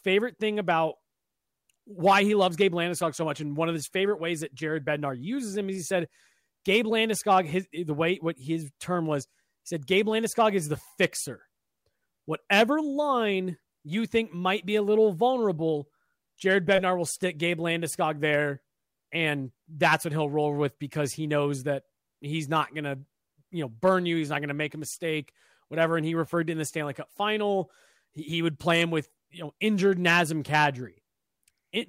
favorite thing about why he loves Gabe Landeskog so much, and one of his favorite ways that Jared Bednar uses him is he said Gabe Landeskog, his the way what his term was, he said Gabe Landeskog is the fixer. Whatever line you think might be a little vulnerable, Jared Bednar will stick Gabe Landeskog there, and that's what he'll roll with because he knows that he's not gonna, you know, burn you. He's not gonna make a mistake, whatever. And he referred to in the Stanley Cup Final, he, he would play him with you know injured Nazem Kadri. It,